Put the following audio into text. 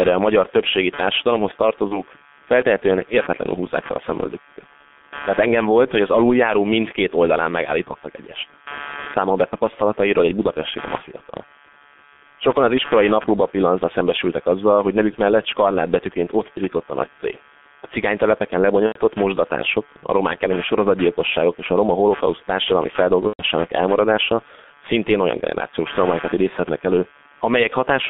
a magyar többségi társadalomhoz tartozók feltehetően értetlenül húzzák fel a szemöldöküket. Mert engem volt, hogy az aluljáró mindkét oldalán megállítottak egy este. Számol be tapasztalatairól egy budapesti roma fiatal. Sokan az iskolai naplóba pillantva szembesültek azzal, hogy nevük mellett skarlát betűként ott virított a nagy C. A cigánytelepeken lebonyolított mosdatások, a romák elleni sorozatgyilkosságok és a roma holokauszt társadalmi feldolgozásának elmaradása szintén olyan generációs traumákat idézhetnek elő, amelyek hatására